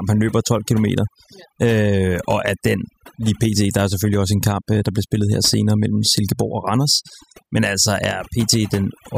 Han løber 12 km, ja. øh, og at den lige pt. Der er selvfølgelig også en kamp, øh, der bliver spillet her senere mellem Silkeborg og Randers. Men altså er PT den